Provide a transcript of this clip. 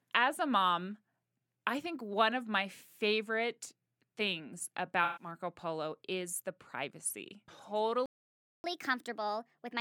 as a mom, I think one of my favorite things about Marco Polo is the privacy. Totally comfortable with my